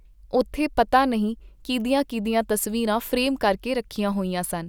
ਉੱਥੇ ਪਤਾ ਨਹੀਂ ਕੀਹਦੀਆਂ ਕੀਹਦੀਆਂ ਤਸਵੀਰਾਂ ਫਰੇਮ ਕਰਕੇ ਰੱਖੀਆਂ ਹੋਈਆਂ ਸਨ.